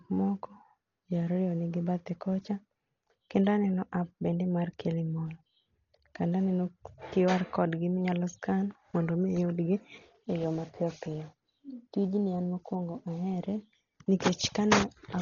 moko, jii ariyo nigi bathe kocha. Kendo aneno app bende mar Kilimall. Kando aneno QR code gi minyalo scan mondo mi iyud gi eyo mapiyopiyo. Tijni an mokwongo ahere nikech kane